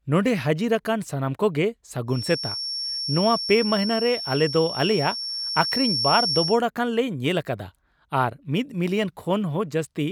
ᱱᱚᱸᱰᱮ ᱦᱟᱹᱡᱤᱨᱟᱠᱟᱱ ᱥᱟᱱᱟᱢᱠᱚ ᱜᱮ ᱥᱟᱹᱜᱩᱱ ᱥᱮᱛᱟᱜ ᱾ ᱱᱚᱣᱟ ᱯᱮ ᱢᱟᱹᱱᱦᱟᱹ ᱨᱮ ᱟᱞᱮ ᱫᱚ ᱟᱞᱮᱭᱟᱜ ᱟᱹᱠᱷᱨᱤᱧ ᱵᱟᱨ ᱫᱚᱵᱚᱲᱟᱠᱟᱱ ᱞᱮ ᱧᱮᱞ ᱟᱠᱟᱫᱟ ᱟᱨ ᱑ ᱢᱤᱞᱤᱭᱚᱱ ᱠᱷᱚᱱ ᱦᱚᱸ ᱡᱟᱹᱥᱛᱤ